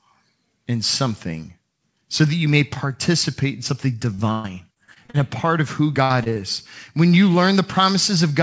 in something so that you may participate in something divine and a part of who God is. When you learn the promises of